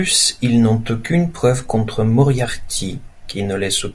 plus, ils n'ont aucune preuve contre Moriarty, qui ne laisse